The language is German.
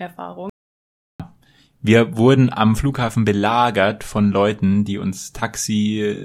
Ja, wir wurden am Flughafen belagert von Leuten, die uns Taxi,